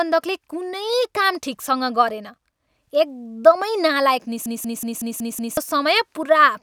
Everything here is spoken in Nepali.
प्रबन्धकले कुनै काम ठिकसँग गरेन। एकदमै नालायक निस्कियो। समय पुरापुरी